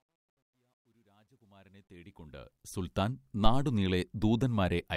അവൾക്ക് പറ്റിയ ഒരു രാജകുമാരനെ തേടിക്കൊണ്ട് സുൽത്താൻ നാടുനീളെ ദൂതന്മാരെ